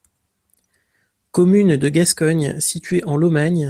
Commune de Gascogne située en Lomagne,